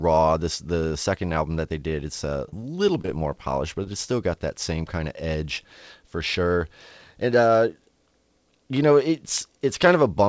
raw. This the second album that they did, it's a little bit more polished, but it's still got that same kind of edge for sure. And uh, you know, it's it's kind of a